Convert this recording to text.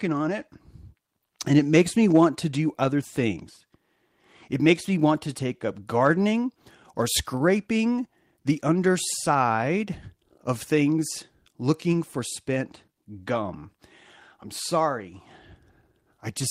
on it, and it makes me want to do other things. It makes me want to take up gardening or scraping the underside of things, looking for spent gum. I'm sorry. I just